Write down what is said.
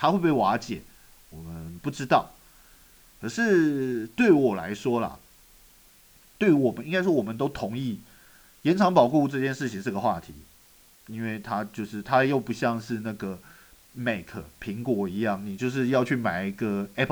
它会被瓦解，我们不知道。可是对我来说啦。对我们应该说我们都同意延长保护这件事情是个话题，因为它就是它又不像是那个 Mac 苹果一样，你就是要去买一个 Apple